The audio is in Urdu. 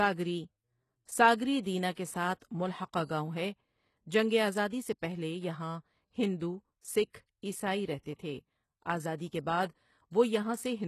ساگری ساگری دینہ کے ساتھ ملخقہ گاوں ہے جنگ آزادی سے پہلے یہاں ہندو ، سکھ، عیسائی رہتے تھے آزادی کے بعد وہ یہاں سے